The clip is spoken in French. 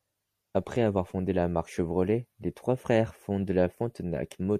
Après avoir fondé la marque Chevrolet, les trois frères fondent la Frontenac